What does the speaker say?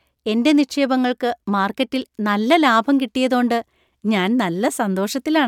എന്‍റെ നിക്ഷേപങ്ങൾക്ക് മാർക്കറ്റിൽ നല്ല ലാഭം കിട്ടിയതോണ്ട് ഞാൻ നല്ല സന്തോഷത്തിലാണ്.